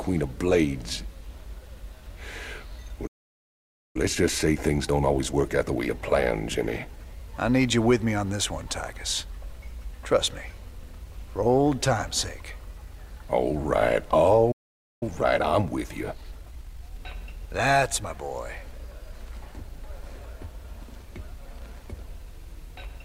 Queen of Blades. Well, let's just say things don't always work out the way you planned, Jimmy. I need you with me on this one, Tychus. Trust me. For old time's sake. All right, all right, I'm with you. That's my boy.